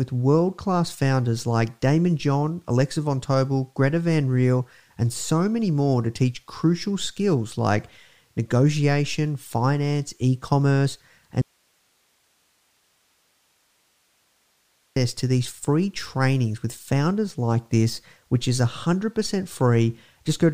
with world class founders like Daymond John, Alexa Von Tobel, Greta Van Riel, and so many more to teach crucial skills like negotiation, finance, e commerce, and access to these free trainings with founders like this, which is 100% free, just go